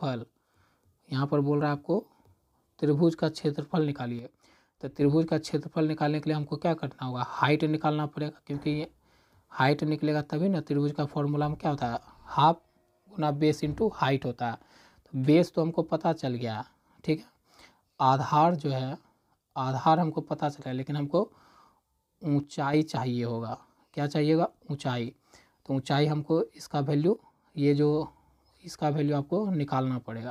यहाँ पर बोल रहा है आपको त्रिभुज का क्षेत्रफल निकालिए तो त्रिभुज का क्षेत्रफल निकालने के लिए हमको क्या करना होगा हाइट निकालना पड़ेगा क्योंकि ये हाइट निकलेगा तभी ना त्रिभुज का फॉर्मूला में क्या होता है हाफ गुना बेस इंटू हाइट होता है तो बेस तो हमको पता चल गया ठीक है आधार जो है आधार हमको पता चला लेकिन हमको ऊंचाई चाहिए होगा क्या चाहिएगा ऊंचाई तो ऊंचाई हमको इसका वैल्यू ये जो इसका वैल्यू आपको निकालना पड़ेगा